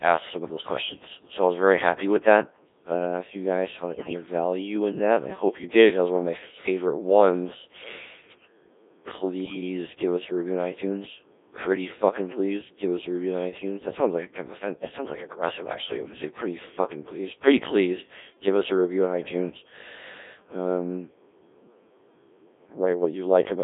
ask some of those questions. So I was very happy with that. Uh, if you guys found any value in that, and I hope you did because that was one of my favorite ones, please give us a review on iTunes pretty fucking please give us a review on iTunes. That sounds like a kind of offend. It sounds like aggressive actually when I say pretty fucking please. Pretty please give us a review on iTunes. Um, write what you like about